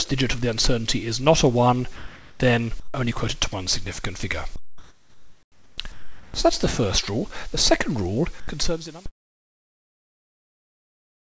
digit of the uncertainty is not a 1, then only quote it to one significant figure. So that's the first rule. The second rule concerns the number of significant figures you need to quote.